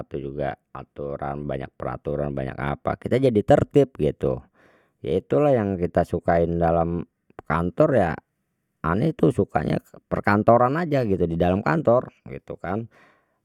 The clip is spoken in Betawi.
juga aturan banyak peraturan banyak apa kita jadi tertib gitu, ya itulah yang kita sukain dalam kantor ya ane tu sukanya perkantoran aja gitu didalem kantor gitu kan,